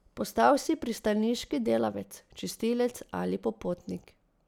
Postal si pristaniški delavec, čistilec ali popotnik.